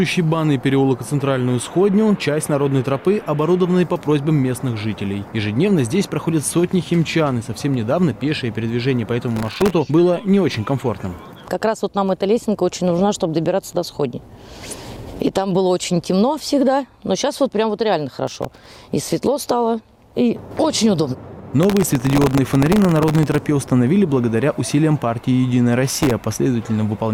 Банный переулок и центральную сходню, часть народной тропы, оборудованной по просьбам местных жителей. Ежедневно здесь проходят сотни химчан, и совсем недавно пешее передвижение по этому маршруту было не очень комфортным. Как раз вот нам эта лесенка очень нужна, чтобы добираться до сходни. И там было очень темно всегда, но сейчас вот прям вот реально хорошо. И светло стало, и очень удобно. Новые светодиодные фонари на народной тропе установили благодаря усилиям партии «Единая Россия», последовательно